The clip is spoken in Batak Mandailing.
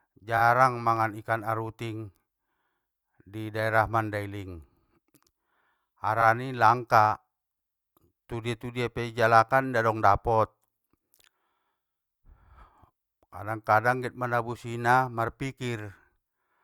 Jarang mangan ikan aruting, di daerah mandailing, harani langka, tudia tudia pe ijalakan inda dong dapot, kadang kadang get manabusina marpikkir,